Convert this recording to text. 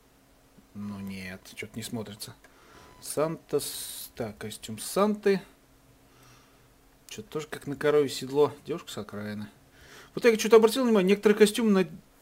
Ну нет, что-то не смотрится. Санта... Так, костюм Санты. Что-то тоже как на корове седло. Девушка с окраины. Вот я что-то обратил внимание, некоторые костюмы, на...